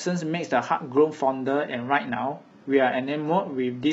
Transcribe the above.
absence makes the heart grow fonder and right now we are enamoured with these